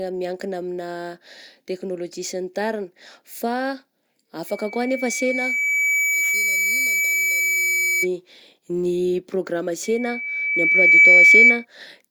miankina amigna teknôlojia sy ny tariny, fa afaka koa anefa sena ansena my mandamina ny ny prôgrama sena, ny emploi du temps ansena